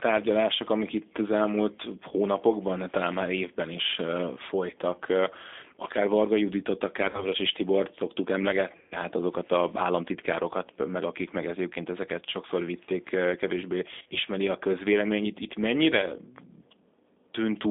tárgyalások, amik itt az elmúlt hónapokban, hát talán már évben is folytak, akár Varga Juditot, akár Navracsis Tibort szoktuk emlegetni, hát azokat a államtitkárokat, meg akik meg ezébként ezeket sokszor vitték, kevésbé ismeri a közvéleményt itt mennyire tűnt